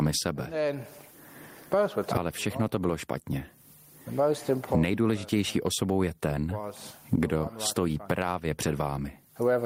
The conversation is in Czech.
sebe ale všechno to bylo špatně. Nejdůležitější osobou je ten, kdo stojí právě před vámi.